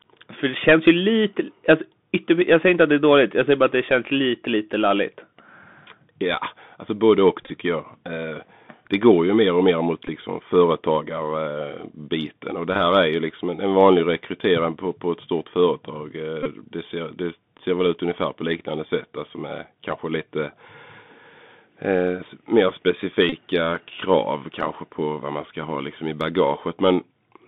För det känns ju lite, alltså, ytter, jag säger inte att det är dåligt, jag säger bara att det känns lite, lite lalligt. Ja, alltså både och tycker jag. Eh, det går ju mer och mer mot liksom företagarbiten och det här är ju liksom en, vanlig rekrytering på, på ett stort företag. Eh, det ser, det ser väl ut ungefär på liknande sätt, alltså med kanske lite eh, mer specifika krav kanske på vad man ska ha liksom i bagaget. Men